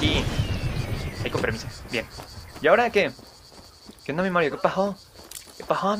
aquí? Hay con Bien. ¿Y ahora qué? ¿Qué onda, mi Mario? ¿Qué pasó? ¿Qué pasó,